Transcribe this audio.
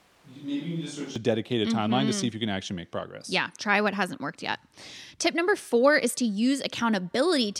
maybe you need to switch to dedicated mm-hmm. timeline to mm-hmm. see if you can actually make progress. Yeah, try what hasn't worked yet. Tip number four is to use accountability to